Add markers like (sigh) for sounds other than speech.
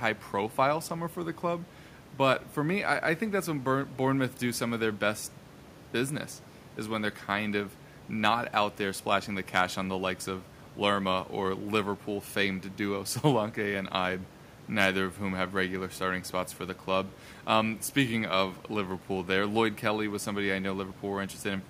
high profile summer for the club. But for me, I, I think that's when Bur- Bournemouth do some of their best business is when they're kind of not out there splashing the cash on the likes of Lerma or Liverpool famed duo (laughs) Solanke and Ibe, neither of whom have regular starting spots for the club. Um, speaking of Liverpool, there, Lloyd Kelly was somebody I know Liverpool were interested in